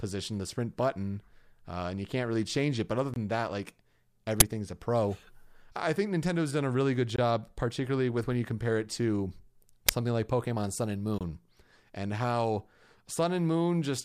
position, the sprint button uh, and you can't really change it. But other than that, like everything's a pro. I think Nintendo's done a really good job, particularly with when you compare it to something like Pokemon Sun and Moon, and how Sun and Moon just